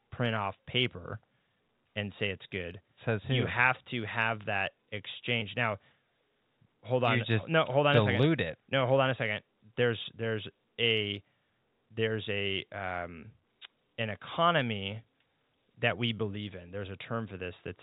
print off paper and say it's good. Says who? You have to have that exchange. Now, hold on. You just no, hold on dilute a second. it. No, hold on a second. There's there's a there's a um, an economy that we believe in. There's a term for this that's